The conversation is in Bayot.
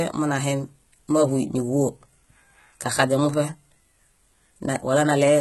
minahem mínahuy níĥuo, kaxaźen muṗe, wala